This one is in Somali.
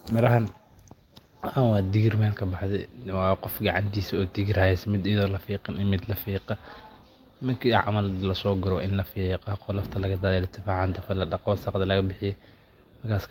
Miraxan, waxan wa digir mel kabahde wa gof kacantis o digir xayso, mid ido lafiqin iyo mid lafiqee midki camal lasoguroo wa in lafigaa qolofta lagadadiyo latafcaa, inti ladaqoo wasaqda laqabihiyoo markas